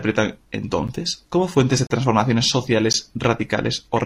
interpretan, entonces, como fuentes de transformaciones sociales radicales o